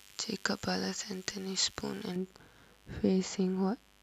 Jacob Ballas Anthony's Poon and Phay Seng Whatt